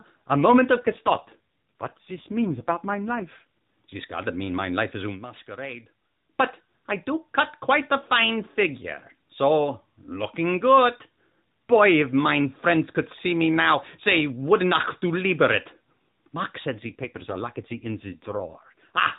a moment of gestalt. What this means about mine life? This gotta mean mine life is a masquerade. But I do cut quite a fine figure, so looking good. Boy, if mine friends could see me now, they wouldn't to liberate. Mark said the papers are locked in the drawer. Ah,